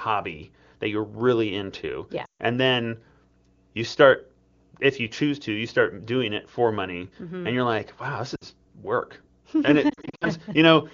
hobby that you're really into. Yeah. And then you start, if you choose to, you start doing it for money, mm-hmm. and you're like, wow, this is work, and it becomes, you know.